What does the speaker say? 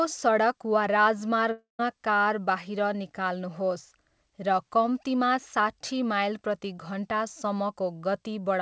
सडक वा राजमार्गमा कार बाहिर निकाल्नुहोस् र कम्तीमा साट्ठी माइल प्रति घन्टासम्मको गति